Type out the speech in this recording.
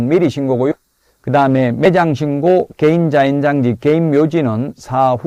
미리 신고고요. 그 다음에 매장 신고, 개인 자인장지, 개인 묘지는 사후